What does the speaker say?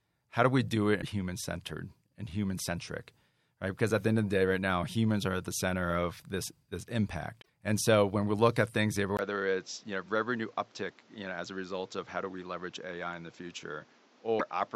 how do we do it human centered? and human centric, right? Because at the end of the day, right now, humans are at the center of this this impact. And so when we look at things, whether it's you know revenue uptick, you know, as a result of how do we leverage AI in the future, or